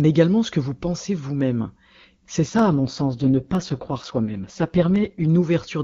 mais également ce que vous pensez vous-même. C'est ça, à mon sens, de ne pas se croire soi-même. Ça permet une ouverture